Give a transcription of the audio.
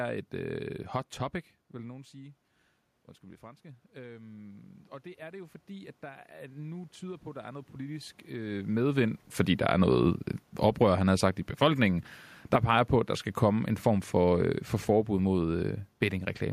er et øh, hot topic, vil nogen sige. Undskyld, det franske. Øhm, og det er det jo fordi, at der er, nu tyder på, at der er noget politisk øh, medvind, fordi der er noget øh, oprør, han har sagt, i befolkningen, der peger på, at der skal komme en form for, øh, for forbud mod øh, bettingreklamer.